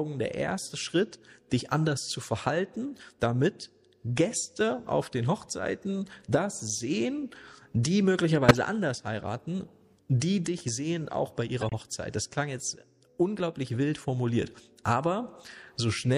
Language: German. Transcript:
der erste Schritt, dich anders zu verhalten, damit Gäste auf den Hochzeiten das sehen, die möglicherweise anders heiraten, die dich sehen auch bei ihrer Hochzeit. Das klang jetzt unglaublich wild formuliert. Aber so schnell